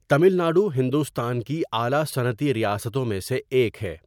تمل ناڈو ہندوستان کی اعلیٰ صنعتی ریاستوں میں سے ایک ہے۔